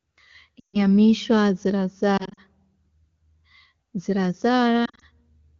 Enyameishwa zirazaara, zirazaara